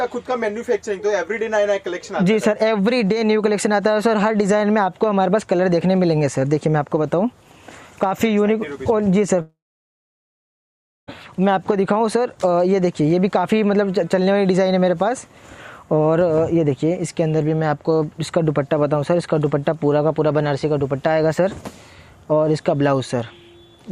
खुद का manufacturing every day नया कलेक्शन जी sir every day new collection आता है सर हर डिज़ाइन में आपको हमारे पास कलर देखने मिलेंगे सर देखिए मैं आपको बताऊँ काफ़ी यूनिक जी सर मैं आपको दिखाऊँ सर ये देखिए ये भी काफ़ी मतलब चलने वाली डिज़ाइन है मेरे पास और ये देखिए इसके अंदर भी मैं आपको इसका दुपट्टा बताऊँ सर इसका दुपट्टा पूरा का पूरा बनारसी का दुपट्टा आएगा सर और इसका ब्लाउज़ सर